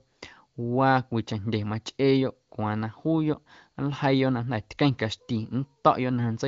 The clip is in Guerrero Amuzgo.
waa cwiicheⁿ jndye machꞌeeyoꞌ cwaaⁿ na juuyoꞌ nljeiiyoꞌ na jnda̱ tqueⁿ caxti nnto̱ꞌyoꞌ na